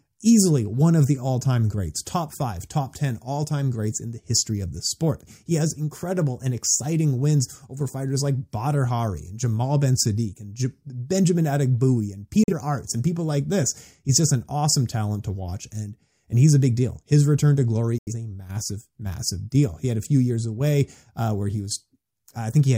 easily one of the all time greats, top five, top 10 all time greats in the history of the sport. He has incredible and exciting wins over fighters like Badr Hari and Jamal Ben Saddik and J- Benjamin Adegbuyi and Peter Aerts and people like this. He's just an awesome talent to watch and and he's a big deal. His return to glory a massive, massive deal. He had a few years away uh, where he was, I think he